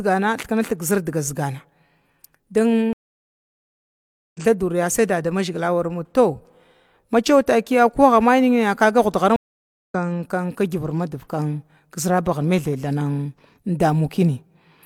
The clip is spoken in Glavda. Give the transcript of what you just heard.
thikue thig zər diga zigana din thaduri biya sai daadamzgila a wara muda, to macewa ko mai baniya to kaga ghad garu ghud givra madiv ki zərabaha